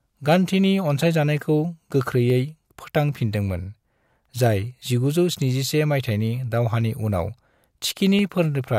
गान्धीनि अनसायजानायखौ गोख्रैनो फोथां फिनदोंमोन, जाय 1971 माइथायनि दावहानि उनाव थिखिनिफोरफ्राय